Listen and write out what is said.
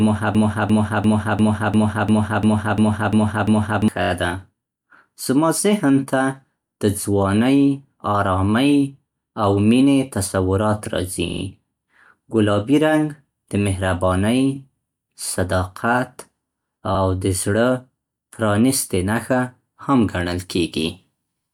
نښه ده. زما ذهن ته د ځوانۍ، ارامۍ او مینې تصورات راځي. ګلابي رنګ د مهربانۍ، صداقت او د زړه پرانستې نښه هم ګڼل کېږي